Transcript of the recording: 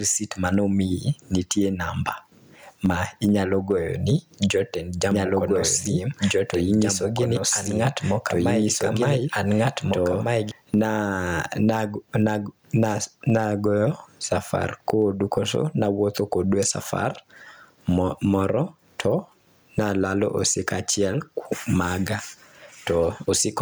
risit manomiyi nitie namba ma inyalo goyo ni jotend jamoko no sim to inyiso gi an ng'at ma kama gi kamae to na na na na nagoyo safar kodu koso nawuotho kodu e safar mo moro to nalalo osika achiel maga, to osigo